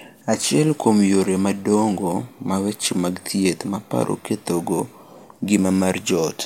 Achiel kuom yore madongo ma weche mag thieth mar paro kethogo ngima mar joot